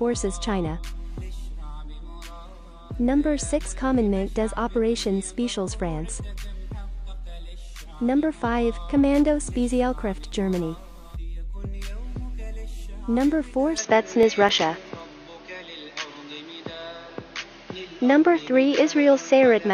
Forces China. Number 6 Commandant des Operations Speciales France. Number 5, Kommando Spezialkraft Germany. Number 4, Spetsnaz Russia. Number 3, Israel Sayeret